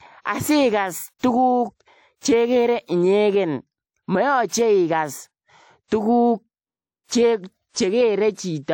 asigas tuguuk che kerei inyegen mayachei igas tuguuk chekere chitoo